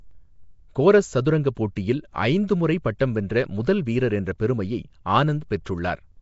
Chorus சதுரங்க போட்டியில் ஐந்து முறை பட்டம் வென்ற முதல் வீரர் என்ற பெருமையை ஆனந்த் பெற்றுள்ளார்.